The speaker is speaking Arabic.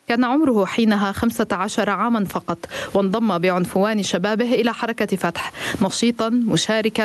كان عمره حينها 15 عاما فقط وانضم بعنفوان شبابه إلى حركة فتح نشيطا مشاركا